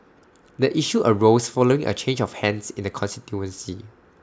the issue arose following A change of hands in the constituency